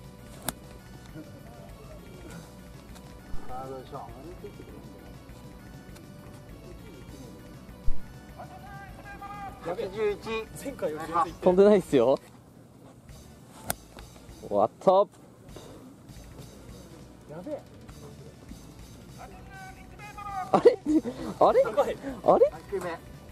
どうでしょう111前回飛んでないですよ終わったやべえあれあれあれ